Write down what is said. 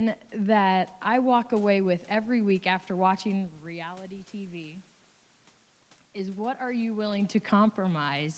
that I walk away with every week after watching reality TV is what are you willing to compromise